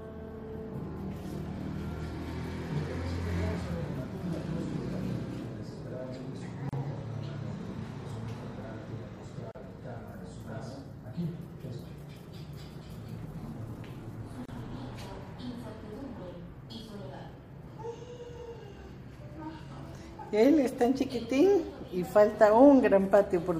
Él es tan chiquitín y falta un gran patio por